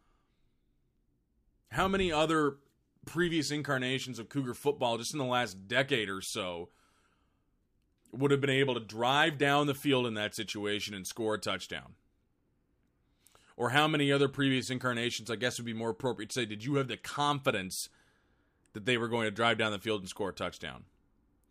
How many other previous incarnations of Cougar football just in the last decade or so would have been able to drive down the field in that situation and score a touchdown? Or how many other previous incarnations, I guess would be more appropriate to say, did you have the confidence that they were going to drive down the field and score a touchdown?